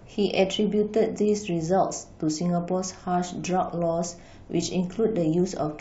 he attributed these results to Singapore's harsh drug laws which include the use of